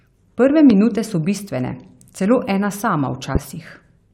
Prve minute so bistvene, celo ena sama včasih.